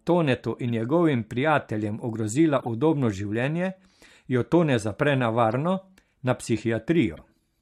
Tonetu in njegovim prijateljem ogrozila udobno življenje, jo Tone zapre na varno, na psihiatrijo.